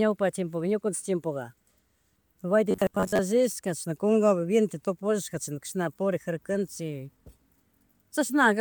ñawpa chiempobika ñukanchik chiempoka, baytita fachallish kashna kunkapi bienta tupullishka kishna purijarkanchik chashna